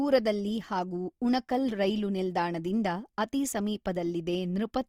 ದೂರದಲ್ಲಿ ಹಾಗು ಉಣಕಲ್ ರೈಲು ನಿಲ್ದಾಣದಿಂದ ಅತಿ ಸಮೀಪದಲ್ಲಿದೆ ನೃಪತುಂಗ